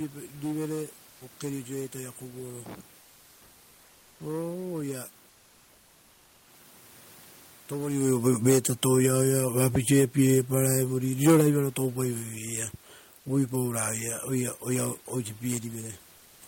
rivere kerio isiroiaiota oira kuruoro. Oia, tovorivo vetatouia o oira paravuri riro raivoro toupa oiraia uvuipau ra oira, oira oisi pierivere,